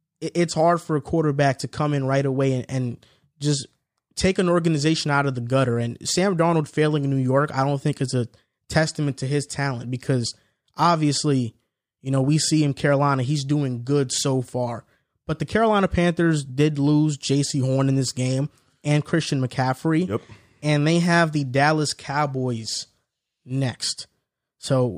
it's hard for a quarterback to come in right away and, and just take an organization out of the gutter. And Sam Darnold failing in New York, I don't think is a testament to his talent because obviously, you know, we see him Carolina, he's doing good so far. But the Carolina Panthers did lose Jaycee Horn in this game and Christian McCaffrey. Yep. And they have the Dallas Cowboys next. So